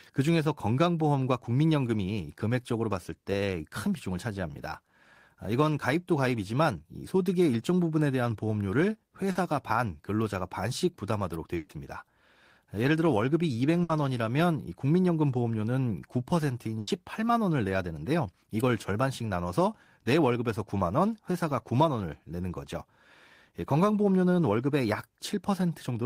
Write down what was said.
그중에서 건강보험과 국민연금이 금액적으로 봤을 때 큰 비중을 차지합니다. 아, 이건 가입도 가입이지만 소득의 일정 부분에 대한 보험료를 회사가 반, 근로자가 반씩 부담하도록 되어 있습니다. 예를 들어 월급이 200만 원이라면 국민연금 보험료는 9%인 18만 원을 내야 되는데요. 이걸 절반씩 나눠서 내 월급에서 9만 원, 회사가 9만 원을 내는 거죠. 예, 건강보험료는 월급의 약 7% 정도를